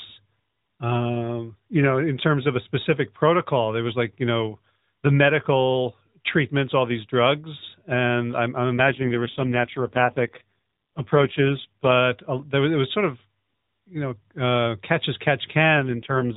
Um, you know, in terms of a specific protocol, there was like you know the medical treatments, all these drugs, and I'm, I'm imagining there were some naturopathic approaches, but uh, there was, it was sort of you know, uh, catch as catch can in terms